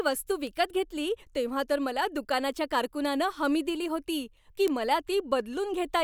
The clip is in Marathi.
वस्तू विकत घेतली, तेव्हा तर मला दुकानाच्या कारकुनानं हमी दिली होती, की मला ती बदलून घेता